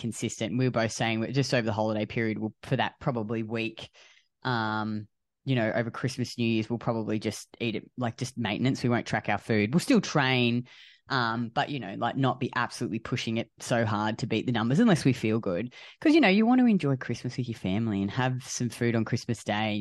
consistent. We were both saying just over the holiday period we'll, for that probably week. Um, you know, over Christmas, New Year's, we'll probably just eat it like just maintenance. We won't track our food. We'll still train um, but you know, like not be absolutely pushing it so hard to beat the numbers unless we feel good. Because you know, you want to enjoy Christmas with your family and have some food on Christmas Day.